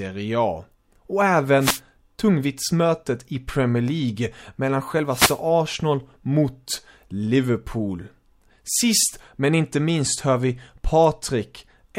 Serie A. Och även tungvitsmötet i Premier League mellan självaste Arsenal mot Liverpool. Sist men inte minst hör vi Patrik,